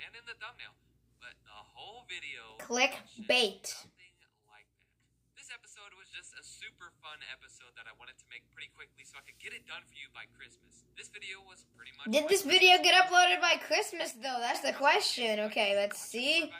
and in the thumbnail, but the whole video. Clickbait. This episode was just a super fun episode that I wanted to make pretty quickly so I could get it done for you by Christmas. This video was pretty much. Did this video get uploaded by Christmas though? That's the question. Okay, let's see.